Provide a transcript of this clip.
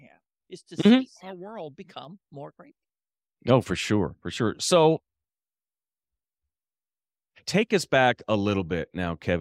have is to mm-hmm. see our world become more grateful. No, oh, for sure. For sure. So take us back a little bit now, Kevin,